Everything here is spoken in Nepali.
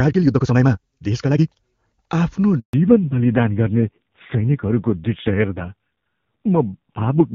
कारगिल युद्धको समयमा देशका लागि आफ्नो जीवन बलिदान गर्ने सैनिकहरूको दृश्य हेर्दा म भावुक